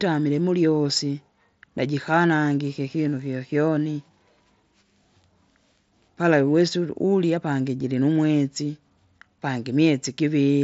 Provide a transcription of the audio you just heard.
jitamile mulyosi, najikanangike ikinu kyokyoni, pala iuwesulu ulya pangi jirinumwetsi, pangi imyesi kiviri,